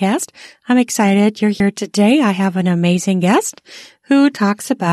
I'm excited you're here today. I have an amazing guest who talks about